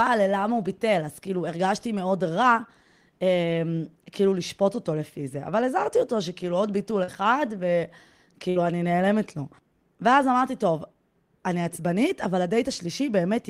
ללמה הוא ביטל, אז כאילו הרגשתי מאוד רע, אה, כאילו לשפוט אותו לפי זה. אבל הזהרתי אותו שכאילו עוד ביטול אחד, וכאילו אני נעלמת לו. ואז אמרתי, טוב, אני עצבנית, אבל הדייט השלישי באמת